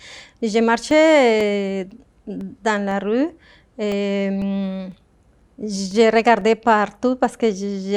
je marchais euh, dans la rue et euh, je regardais partout parce que